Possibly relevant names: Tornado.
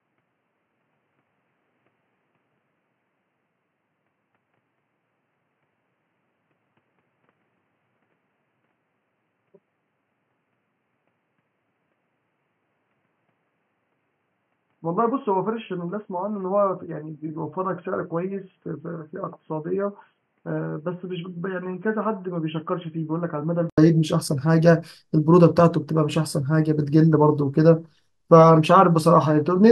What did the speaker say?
والله بص هو فرش اللي اسمع عنه ان هو يعني بيوفر لك سعر كويس في في, في اقتصاديه آه، بس مش يعني كذا حد ما بيشكرش فيه بيقول لك على المدى البعيد مش احسن حاجه البروده بتاعته بتبقى مش احسن حاجه بتجل برضه وكده فمش عارف بصراحه يعني تورنيدو